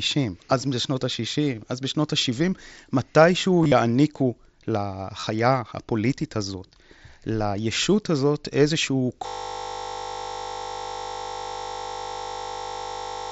ה-50, אז בשנות ה-60, אז בשנות ה-70, מתישהו יעניקו לחיה הפוליטית הזאת, לישות הזאת, איזשהו וייתנו